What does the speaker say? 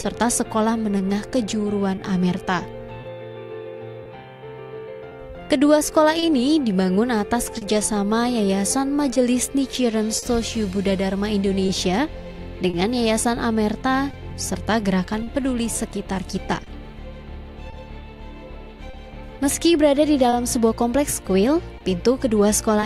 serta sekolah menengah kejuruan Amerta. Kedua sekolah ini dibangun atas kerjasama Yayasan Majelis Nichiren Sosyu Buddha Dharma Indonesia dengan Yayasan Amerta serta Gerakan Peduli Sekitar Kita. Meski berada di dalam sebuah kompleks kuil, pintu kedua sekolah